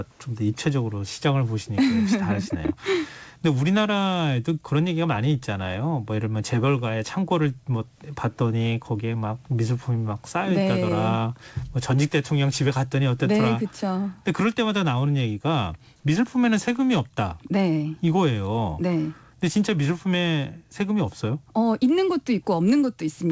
좀 더 입체적으로 시장을 보시니까 역시 다르시네요. 근데 우리나라에도 그런 얘기가 많이 있잖아요. 뭐 예를 들면 재벌가의 창고를 뭐 봤더니 거기에 막 미술품이 막 쌓여 있다더라. 네. 뭐 전직 대통령 집에 갔더니 어땠더라. 네, 그렇죠. 근데 그럴 때마다 나오는 얘기가 미술품에는 세금이 없다. 네. 이거예요. 네. 근데 진짜 미술품에 세금이 없어요? 어, 있는 것도 있고 없는 것도 있습니다.